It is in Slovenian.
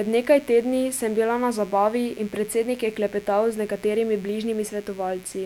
Pred nekaj tedni sem bila na zabavi in predsednik je klepetal z nekaterimi bližnjimi svetovalci.